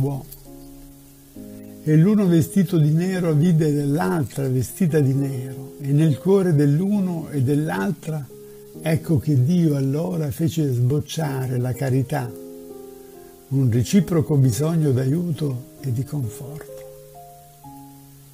uomo. E l'uno vestito di nero vide l'altra vestita di nero, e nel cuore dell'uno e dell'altra Ecco che Dio allora fece sbocciare la carità, un reciproco bisogno d'aiuto e di conforto.